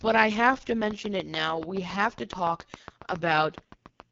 but I have to mention it now. We have to talk about